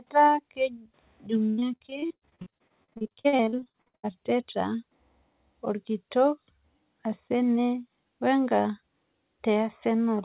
Etaa kejung'ake Mikel Arteta orkitok asene wenga te asenal